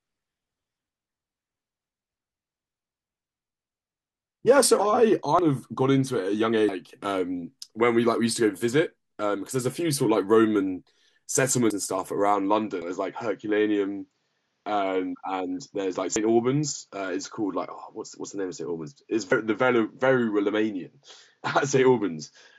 Yeah, so I I of got into it at a young age, like um when we like we used to go visit, um, because there's a few sort of like Roman settlements and stuff around London. Like there's like Herculaneum Um, and there's like St. Albans. Uh, it's called like oh, what's what's the name of St. Albans? It's very the very very Romanian at St. Albans,